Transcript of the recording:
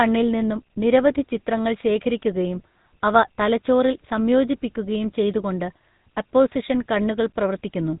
കണ്ണിൽ നിന്നും നിരവധി ചിത്രങ്ങൾ ശേഖരിക്കുകയും അവ തലച്ചോറിൽ സംയോജിപ്പിക്കുകയും ചെയ്തുകൊണ്ട് അപ്പോസിഷൻ കണ്ണുകൾ പ്രവർത്തിക്കുന്നു,